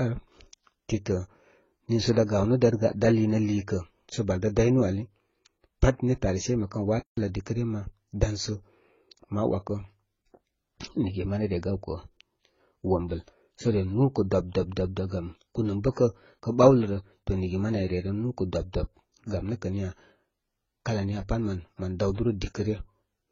ar titə niisə dá ganu darga, da liinə liikə sə bal dá day nú ali pat nétə ari sai mə kən wakə mə kən yew ti áy mən za mən si sə man nayrə, kən kun, mə reren ‘yalgə, mə reren yal kə geri nigu áy áy. I za irew ren bə səgə titə ari. Ama mə dá walə nétə ari dikə rya rə, nigi gom gon. Seidai mə kən walə nétə ari dikə ryə, nə zwa kə malətə, titə zwakə malə tə ar, titə nusəl ar titə niisə dá ganu darga, da liinə liikə sə bal dá day nú ali pat nétə ari sai məkən walə dikə ryə ma, danso ma ‘wakə, nigi mani re gawkə wombəl sə re núkə dwab, dwab, dwab, dwab, gam kunəm bə kə ɓawlurə, to nigi mani ay ren núkə dwab, dwab. Gam nə kə niya? Kalu niya pat mən dawduru dikə ryə.